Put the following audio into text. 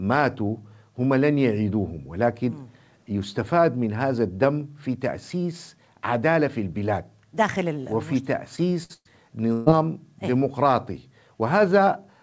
ماتوا هم لن يعيدوهم ولكن يستفاد من هذا الدم في تاسيس عداله في البلاد داخل المجتمع. وفي تاسيس نظام إيه. ديمقراطي وهذا